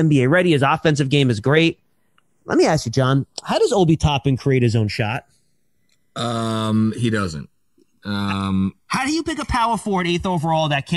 NBA ready. His offensive game is great. Let me ask you, John, how does Obi Toppin create his own shot? Um, he doesn't. Um, How do you pick a power forward eighth overall that